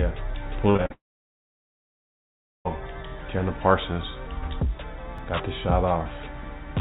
yeah, pull that go. Chandler Parsons got the shot off.